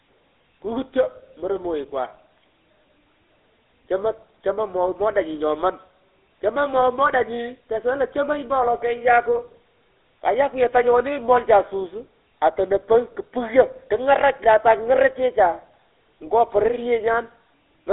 khughutyo morog. Moghekwa mmh chomoy mogh tesuwena lo chomoy chomoy ampowolo keyakwa kayakuyan tanyoni moitany suus uu atorio pogh kupughya knarach lenyay ngorokacha ngo porovyenyan